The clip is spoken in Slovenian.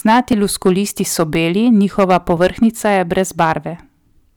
Mesnati luskolisti so beli, njihova povrhnjica je brez barve.